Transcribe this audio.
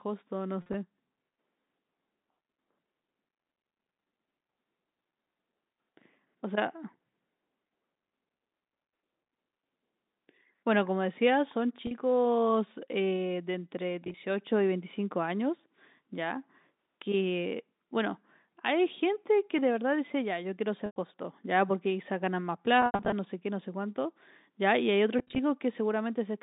hosto, no sé. O sea, bueno, como decía, son chicos eh, de entre 18 y 25 años, ¿ya? que, bueno, hay gente que de verdad dice, ya, yo quiero ser hosto, ya, porque quizá ganan más plata, no sé qué, no sé cuánto, ya, y hay otros chicos que seguramente se